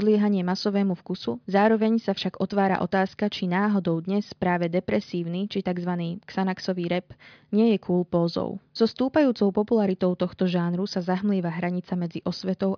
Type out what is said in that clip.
podliehanie masovému vkusu, zároveň sa však otvára otázka, či náhodou dnes práve depresívny či tzv. xanaxový rep, nie je cool pózou. So stúpajúcou popularitou tohto žánru sa zahmlieva hranica medzi osvetou